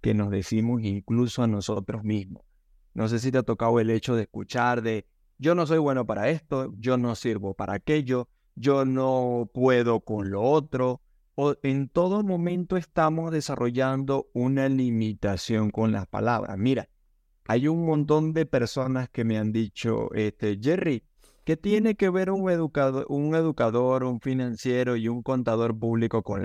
que nos decimos incluso a nosotros mismos. No sé si te ha tocado el hecho de escuchar de yo no soy bueno para esto, yo no sirvo para aquello, yo no puedo con lo otro, en todo momento estamos desarrollando una limitación con las palabras. Mira, hay un montón de personas que me han dicho, este, Jerry, ¿qué tiene que ver un, un educador, un financiero y un contador público con